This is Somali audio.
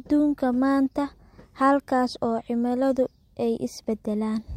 Adduunka maanta, halkaas oo cimiladu ay isbeddelaan.